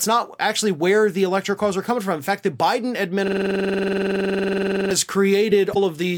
not actually where the electric cars are coming from. In fact, the Biden administration has created all of these